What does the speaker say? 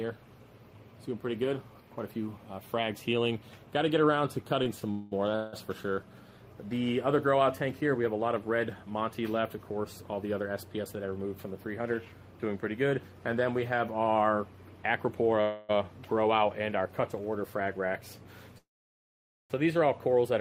here. It's doing pretty good quite a few uh, frags healing. Got to get around to cutting some more, that's for sure. The other grow out tank here, we have a lot of red Monty left. Of course, all the other SPS that I removed from the 300, doing pretty good. And then we have our Acropora grow out and our cut to order frag racks. So these are all corals that